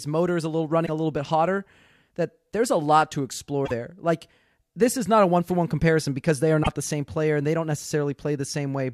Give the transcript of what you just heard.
motor is a little running a little bit hotter, that there's a lot to explore there. Like, this is not a one for one comparison because they are not the same player and they don't necessarily play the same way.